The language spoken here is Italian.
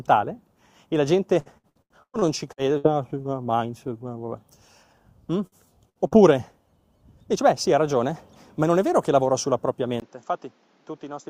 mentale e la gente o non ci crede, cioè, ah, mindset, vabbè. Mm? oppure dice, beh sì, ha ragione, ma non è vero che lavora sulla propria mente. Infatti tutti i nostri percorsi c'è